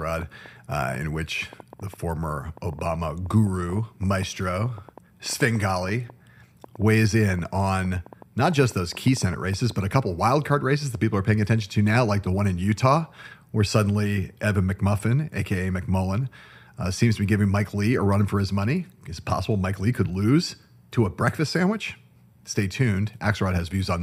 uh, in which the former Obama guru, maestro, Svengali, weighs in on not just those key Senate races, but a couple wildcard races that people are paying attention to now, like the one in Utah, where suddenly Evan McMuffin, aka McMullen, uh, seems to be giving Mike Lee a run for his money. It's possible Mike Lee could lose to a breakfast sandwich. Stay tuned. Axelrod has views on